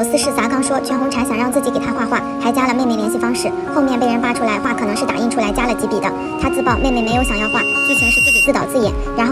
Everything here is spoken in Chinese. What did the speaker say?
四世砸刚说，全红婵想让自己给她画画，还加了妹妹联系方式。后面被人扒出来，画可能是打印出来加了几笔的。他自曝妹妹没有想要画，剧情是自己自导自演，然后